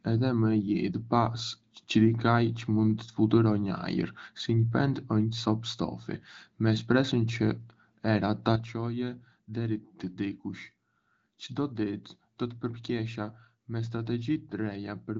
edhe me e lidhë pas diçkaje çë mund të fluturojë në ajër, si një pendë o një copë stofi, me shpresën çë era ta çojë deri te dikush. Çdo ditë do të përpiqesha me strategji të reja për